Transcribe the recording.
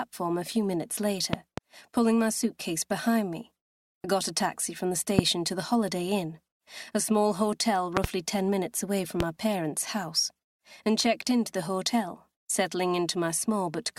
platform a few minutes later, pulling my suitcase behind me. I got a taxi from the station to the Holiday Inn, a small hotel roughly ten minutes away from my parents' house, and checked into the hotel, settling into my small but